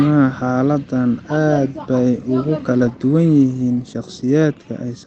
xaaladdan aad bay ugu kala duwan yihiin shakhsiyaadka ay